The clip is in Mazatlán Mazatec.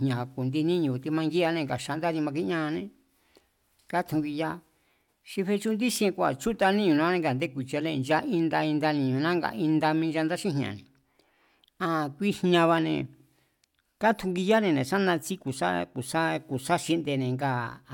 jña̱ba̱ ku̱ indi níñu̱ba̱, timangíanée̱ nga xandá timakíñáané, kátjungiyá. Xi fechu nchísien kua̱ chútaña níñu̱nané nga a̱ndé ku̱i̱chiñanée̱, ncha inda inda ni̱ñu̱ná nga inda mincha ndáxíjña̱ne̱, aa̱n kui jña̱ba̱ne̱ kátjungiyánine̱ sá natsí ku̱ sá xinde̱ne̱ ngaa̱